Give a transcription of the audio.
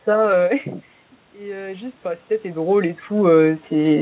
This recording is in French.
ça euh, et euh, juste, enfin, c'était c'est drôle et tout, euh, c'est